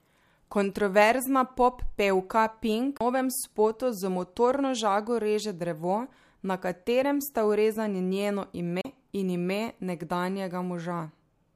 Kontroverzna poppevka Pink novem spotu z motorno žago reže drevo, na katerem sta vrezani njeno ime in ime nekdanjega moža.